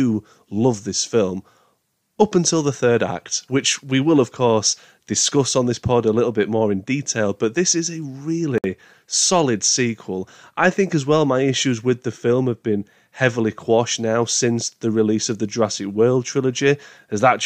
love this film up until the third act, which we will, of course, discuss on this pod a little bit more in detail. But this is a really solid sequel. I think, as well, my issues with the film have been heavily quashed now since the release of the Jurassic World trilogy, as that